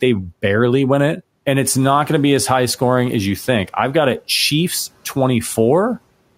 they barely win it. And it's not going to be as high scoring as you think. I've got it Chiefs 24,